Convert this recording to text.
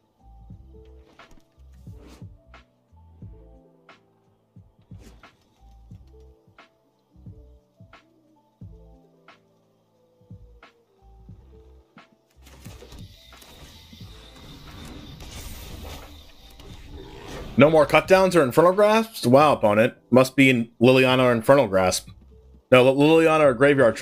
No more cutdowns or infernal grasps? Wow, opponent. Must be in Liliana or Infernal Grasp. No, Liliana or Graveyard